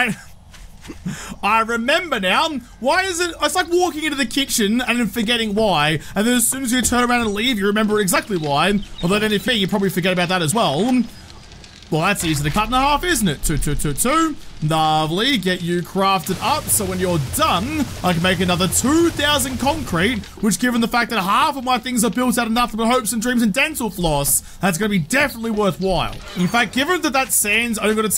I remember now. Why is it? It's like walking into the kitchen and then forgetting why, and then as soon as you turn around and leave, you remember exactly why. Although then, if me, you probably forget about that as well. Well, that's easy to cut in half, isn't it? Two, two, two, two. Lovely, get you crafted up so when you're done, I can make another 2,000 concrete, which given the fact that half of my things are built out of nothing but hopes and dreams and dental floss, that's going to be definitely worthwhile. In fact, given that that sand's only going to